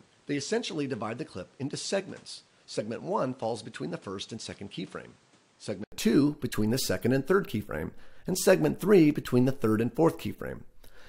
they essentially divide the clip into segments. Segment 1 falls between the first and second keyframe, segment 2 between the second and third keyframe, and segment 3 between the third and fourth keyframe.